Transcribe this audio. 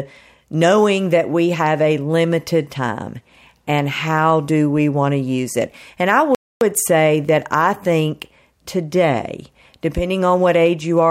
knowing that we have a limited time and how do we want to use it and i would say that i think today depending on what age you